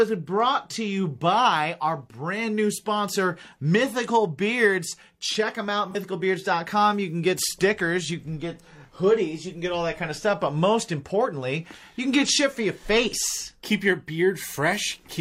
is brought to you by our brand new sponsor, Mythical Beards. Check them out, mythicalbeards.com. You can get stickers, you can get hoodies, you can get all that kind of stuff, but most importantly, you can get shit for your face. Keep your beard fresh, keep